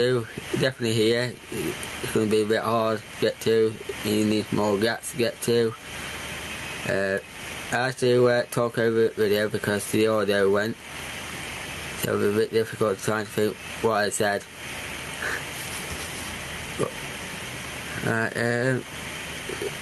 into. Definitely here. It's going to be a bit hard to get to. You need more gaps to get to. Uh, I had to uh, talk over the video because the audio went. So it was a bit difficult trying to think what I said. But, uh, um,